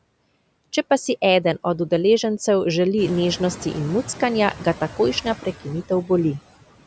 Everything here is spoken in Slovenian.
Če pa si eden od udeležencev želi nežnosti in muckanja, ga takojšnja prekinitev boli.